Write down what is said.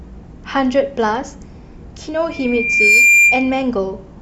hundred Plus Kinohimitsu and Mango